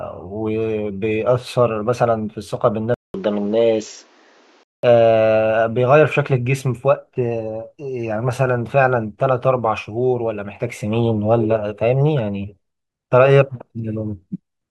وبيأثر مثلا في الثقة بالنفس قدام الناس آه، بيغير في شكل الجسم في وقت آه، يعني مثلا فعلا 3 4 شهور ولا محتاج سنين ولا فاهمني يعني ترى ايه رأيك؟